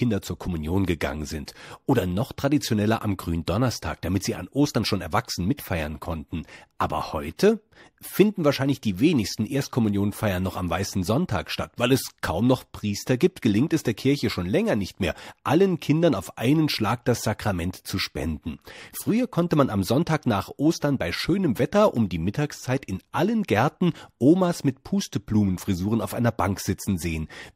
Kinder zur Kommunion gegangen sind. Oder noch traditioneller am Gründonnerstag, damit sie an Ostern schon erwachsen mitfeiern konnten. Aber heute finden wahrscheinlich die wenigsten Erstkommunionfeiern noch am Weißen Sonntag statt, weil es kaum noch Priester gibt, gelingt es der Kirche schon länger nicht mehr, allen Kindern auf einen Schlag das Sakrament zu spenden. Früher konnte man am Sonntag nach Ostern bei schönem Wetter um die Mittagszeit in allen Gärten Garten Omas mit Pusteblumenfrisuren auf einer Bank sitzen sehen,